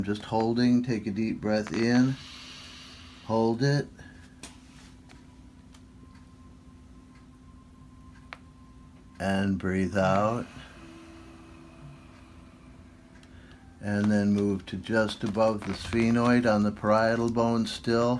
just holding. Take a deep breath in. Hold it. And breathe out. And then move to just above the sphenoid on the parietal bone still